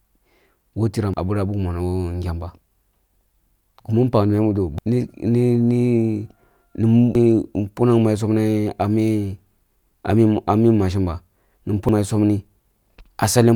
woh tiram ah bira buk monoh woh ngyam ba humun pakni biya mudo ounang ma sobni ah mi ah mi machine ba, ni puanang ma sobnī, asale